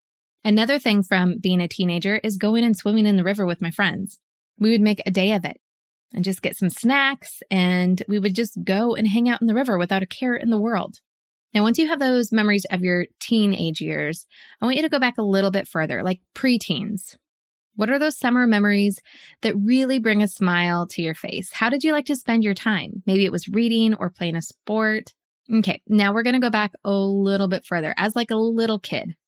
Another thing from being a teenager is going and swimming in the river with my friends. We would make a day of it and just get some snacks, and we would just go and hang out in the river without a care in the world. Now, once you have those memories of your teenage years, I want you to go back a little bit further, like preteens. What are those summer memories that really bring a smile to your face? How did you like to spend your time? Maybe it was reading or playing a sport. Okay, now we're going to go back a little bit further as like a little kid